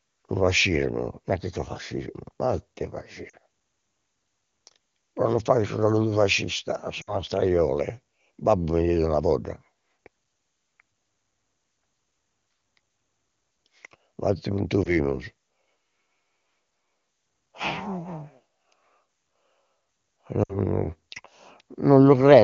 su fascismu, partito fascismo, ma ite fascismu, pro non fagher su saludu fascista a sa mastra Iole, babbu mi deit una podda, a ite puntu fimus no no non lu creen